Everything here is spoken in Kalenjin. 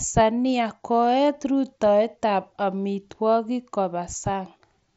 Tanzania kooet rutoitab amitwogik koba Sang.